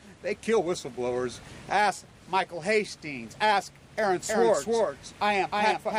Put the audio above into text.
they kill whistleblowers. Ask Michael Hastings. Ask Aaron Swartz. I am Pat Fl the